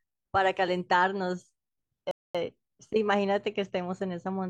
para calentarnos. Eh, sí, imagínate que estemos en esa